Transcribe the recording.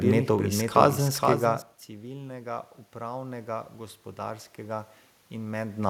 izbirnih predmetov iz kazenskega, civilnega, upravnega, gospodarskega in